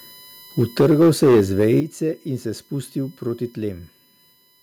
Utrgal se je z vejice in se spustil proti tlem.